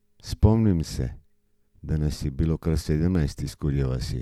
Spomnim se, da nas je bilo kar sedemnajst iz Kurje vasi.